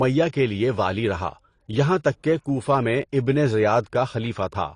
امیّہ کے لیے والی رہا یہاں تک کہ کوفہ میں ابن زیاد کا خلیفہ تھا۔